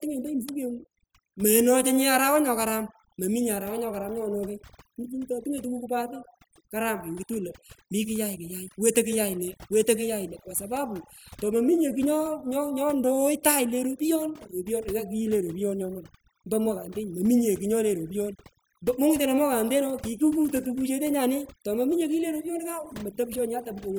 ompo mufukengu menochonye arawa nyokaram mominye arawa nyokaram nyonokoi muchini totungonyi tukuku pat kukaram ingutunyi lo mikuyai kuyai wetoi kuyai lo wetoi kuyai lo kwa sapapu tomominye kugh nyo nyo ntonhenghoi tagh le ropuyon gha kuyu le ropuyon nyoman mpo mwakanetenyu mominye kugh nyole ropuyon mpo. Monggutonye to mwaka nete no kikuwutoi tukuchete nyane tomominye kuyu le ropuyon kau motopishonye ata